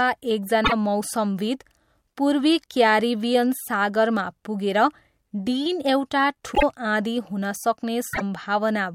एक जना मौसमविद्, पूर्वी क्यारिबियन सागरमा पुगेर डिन एउटा ठुलो आँधी हुनसक्ने सम्भावना